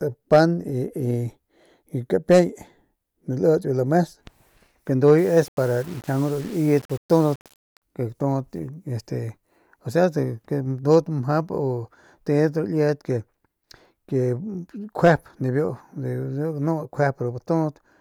pan y y kapiey lits biu lames ke ndujuy es pa njiaung ru liyet batudat ke gatudat este osea ke ndudat mjap u tedat ru liedat ke kjuep nibiu ganu kjuep ru batudat